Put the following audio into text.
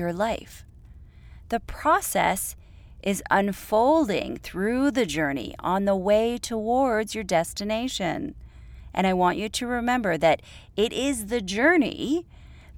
your life. The process is unfolding through the journey on the way towards your destination. And I want you to remember that it is the journey,